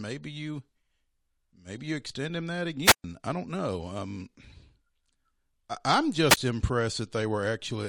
maybe you maybe you extend him that again. I don't know. Um, I'm just impressed that they were actually